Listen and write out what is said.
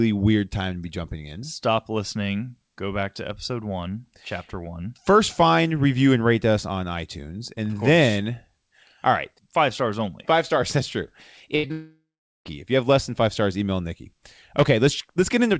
weird time to be jumping in. Stop listening. Go back to episode one, chapter one. First, find, review, and rate us on iTunes. And then all right. Five stars only. Five stars, that's true. If Nikki. If you have less than five stars, email Nikki. Okay, let's let's get into